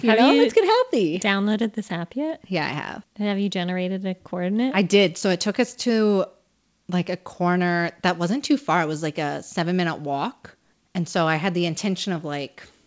You have know, you let's get healthy. Downloaded this app yet? Yeah, I have. Have you generated a coordinate? I did. So it took us to like a corner that wasn't too far. It was like a seven minute walk, and so I had the intention of like